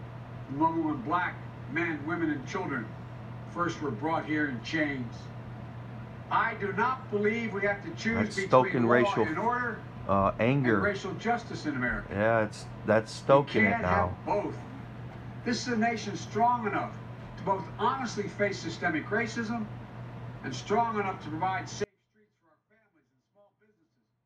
the moment when black men, women, and children first were brought here in chains. I do not believe we have to choose that's between racial, and order uh, anger. and racial justice in America. Yeah, it's that's stoking it now. both. This is a nation strong enough to both honestly face systemic racism and strong enough to provide safe